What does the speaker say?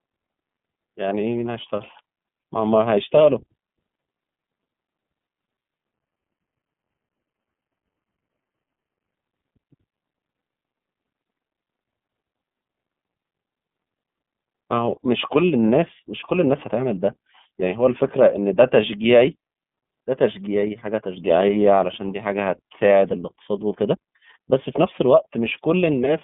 يعني ايه مين هيشتغل ما هم هيشتغلوا ما هو مش كل الناس مش كل الناس هتعمل ده يعني هو الفكرة ان ده تشجيعي ده تشجيعي حاجة تشجيعية علشان دي حاجة هتساعد الاقتصاد وكده بس في نفس الوقت مش كل الناس